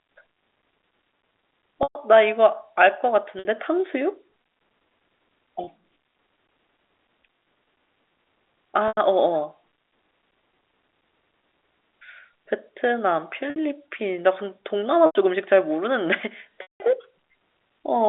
어, 나 이거 알 것 같은데? 탕수육? 어. 아, 어어. 베트남, 필리핀. 나 근데 동남아 쪽 음식 잘 모르는데. 태국?